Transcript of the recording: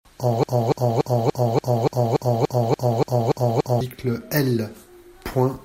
En l’article L.